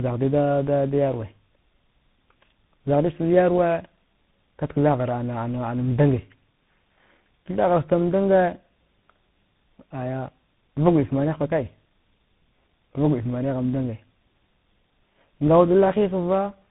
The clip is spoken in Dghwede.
kazaghdida yarwa zaghdis-stada yarwa kata kthaghrram danga kthaghrrastam danga aya vag wuɗiff manighfa kai vagwuɗiff manigh mdanga, ngawud lahighva